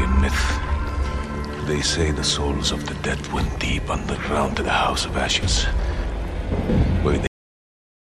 myth, they say the souls of the dead went deep underground to the House of Ashes, where they